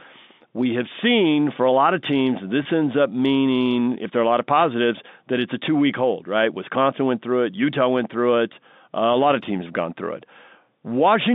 we have seen for a lot of teams, this ends up meaning, if there are a lot of positives, that it's a two week hold, right? Wisconsin went through it, Utah went through it, uh, a lot of teams have gone through it. Washington's